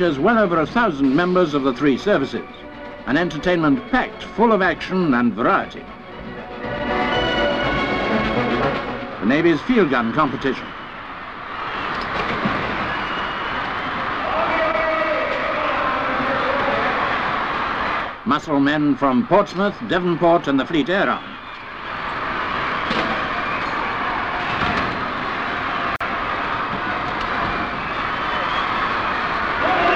well over a thousand members of the three services, an entertainment packed full of action and variety. The Navy's field gun competition, muscle men from Portsmouth, Devonport and the Fleet Air Arm.